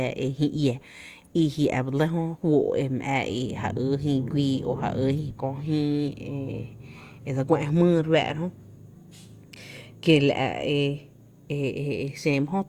e jïï iää i jia’ ba lɇ fóó’ jö e ma re ja yy jïï guii o ja yy kö jyy e e e dse guá’n jmýý re fáára kiela’ e xen ba jö